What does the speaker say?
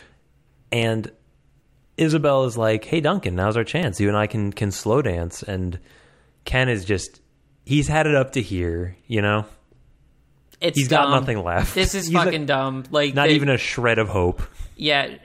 and Isabel is like, "Hey Duncan, now's our chance. You and I can can slow dance." And Ken is just he's had it up to here, you know. It's he's dumb. got nothing left. This is fucking like, dumb. Like not they, even a shred of hope. Yeah.